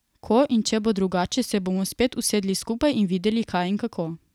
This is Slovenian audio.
Ko in če bo drugače, se bomo spet usedli skupaj in videli, kaj in kako.